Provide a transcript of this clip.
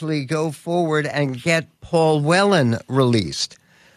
go forward and get Paul Whelan released,